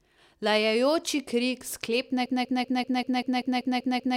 Lajajoči krik sklepnega